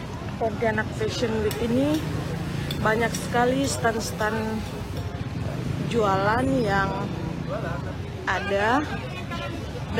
Pontianak Fashion Week ini banyak sekali stand-stand jualan yang ada